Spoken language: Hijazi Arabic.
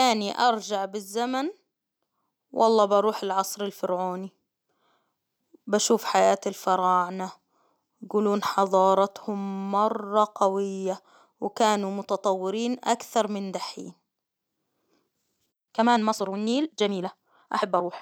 أرجع بالزمن والله بروح العصر الفرعوني، بشوف حياة الفراعنة، يقولون حظارتهم مرة قوية، وكانوا متطورين أكثر من دحين، كمان مصر والنيل جميلة أحب أروح.